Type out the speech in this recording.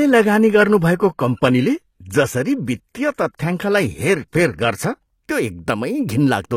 लगानी गर्नुभएको कम्पनीले जसरी वित्तीय तथ्याङ्कलाई हेरफेर गर्छ, त्यो एकदमै घिनलाग्दो